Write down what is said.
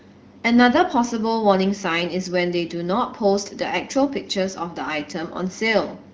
another possible warning sign is when they do not post the actual pictures of the item on sale